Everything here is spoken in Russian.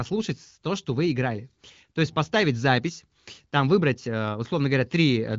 прослушать то, что вы играли. То есть поставить запись, там выбрать, э, условно говоря, три э,